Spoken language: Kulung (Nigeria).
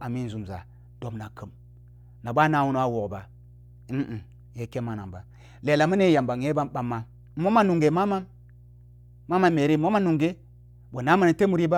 ami azunza dobna khem na ɓah na wuni ah wagh ba ya kyen manang ba lela mini yamba ngye bam ɓamma nmimam nunghe mamam-mamam muri nmomam nughe bh na ma ni teh mun ba